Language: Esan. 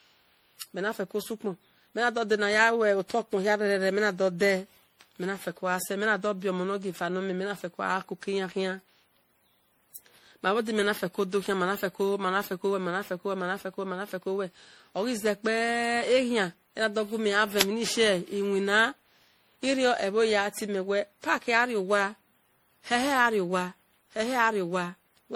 mena reko sukpon mena do de na ya lue ole ukpon hia rere mena dor del mel na do del mel na der biomo nor mel nor gieva mena feko gha koki an khian ma bhor dime na feko do khian ma na feko lue okhi sekpe eghian ena dor gumel gha ven bhe ni ghie iwina irio ebho ya timel wel packi ghario wa hehe ghariowa nuwel